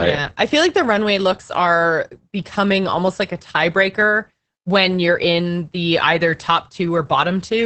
Yeah, I feel like the runway looks are becoming almost like a tiebreaker when you're in the either top two or bottom two.